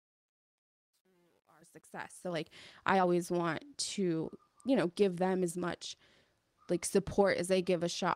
vital to our success. So like I always want to, you know, give them as much like support as they give a shop